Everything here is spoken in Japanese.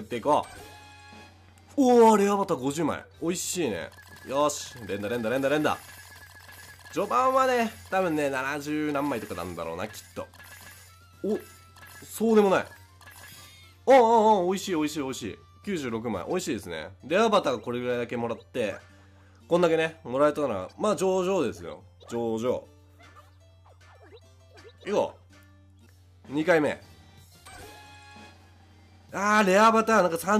っていこう。おおレアバター50枚。美味しいね。よし。連打連打連打連打。序盤はね、多分ね、70何枚とかなんだろうな、きっと。お、そうでもない。ああ、ああ、美味しい美味しい美味しい。96枚。美味しいですね。レアバターがこれぐらいだけもらって、こんだけね、もらえたなら、まあ、上々ですよ。上々。いこう2回目あーレアバターなんか